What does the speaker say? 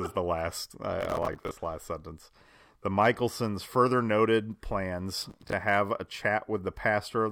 is the last, I, I like this last sentence. The Michelsons further noted plans to have a chat with the pastor of